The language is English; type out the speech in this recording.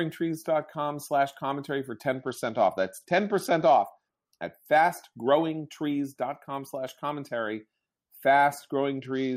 fastgrowingtrees.com slash commentary for 10% off. That's 10% off at fastgrowingtrees.com slash commentary, fastgrowingtrees.com